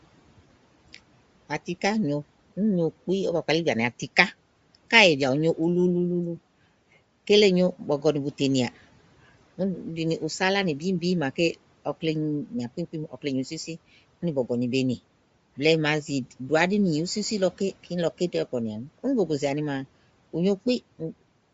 Atiká nyòo úni nyo kpi ówó ba kpalíbìà ni atíká káèè bìà bù nyo uluululuulu. kele nyòo bɔ̀gɔ̀nì bùtè nìàà. úni ɖi ni usálánì bùbì màa ké ɔkle nyà kpíìm kpíìm ɔkle nyì wusiwusí. úni bɔ̀gɔ̀nì be nì blɛ̀ɛ màa zì ɖòà áɖi úni nyì wúsíwúsí lɔ ké kíni lɔ ké ɖí bɔ̀gɔ̀nì àni úni bòg̀ozè àni maa ù nyo kpí